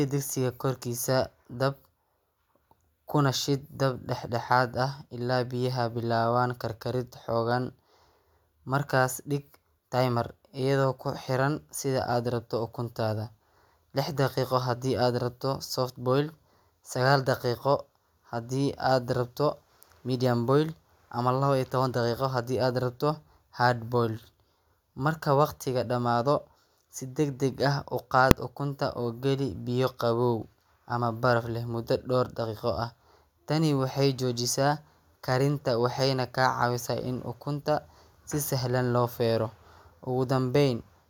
digsiga kor kisa dab kuna shiid dab dex daxaad ah ila biyaha bilawan kar kariid xogan markas dig iyadha oo ku xiran sitha aad rabto ukuntadha lix daqiqo hadii aad rabto soft boil sagal daqiqo hadii aad rabto medium boil ama lawa iyo tawan daqiqo hadii aad rabto hard boil marka waqtiga damadho si dag dag ah u qaad ukunta oo gali biyo qawow ama baraf mudo ama dor daqiqo ah tani waxee jojisa karinta waxeyna ka cawisa ukunta lo fero, ugu danben